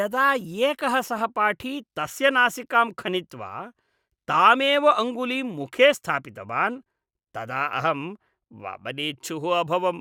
यदा एकः सहपाठी तस्य नासिकां खनित्वा तामेव अङ्गुलीं मुखे स्थापितवान् तदा अहं वमनेच्छुः अभवम्।